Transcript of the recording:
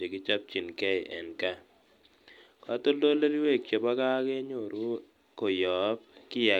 jekijopjinkee en Kaa kotolteyweek jebo Kaa kenyoruu koyob